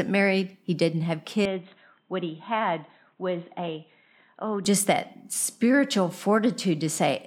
married. He didn't have kids. What he had was a oh, just that spiritual fortitude to say,